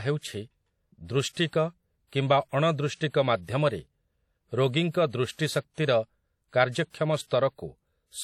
ହେଉଛି ଦୃଷ୍ଟିକ କିମ୍ବା ଅଣଦୃଷ୍ଟିକ ମାଧ୍ୟମରେ ରୋଗୀଙ୍କ ଦୃଷ୍ଟିଶକ୍ତିର କାର୍ଯ୍ୟକ୍ଷମ ସ୍ତରକୁ